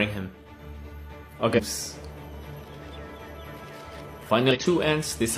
him. Okay, moves. Finally, two ants